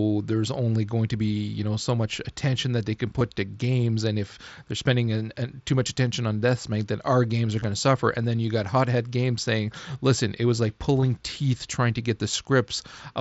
there's only going to be you know so much attention that they can put to games, and if they're spending an, an, too much attention on Death Spank, then our games are going to suffer." And then you got Hothead Games saying, "Listen, it was like pulling teeth trying to get the scripts